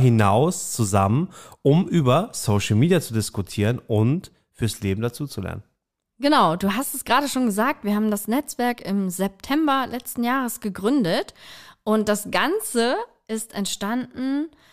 hinaus zusammen, um über Social Media zu diskutieren und fürs Leben dazuzulernen. Genau, du hast es gerade schon gesagt, wir haben das Netzwerk im September letzten Jahres gegründet und das Ganze ist entstanden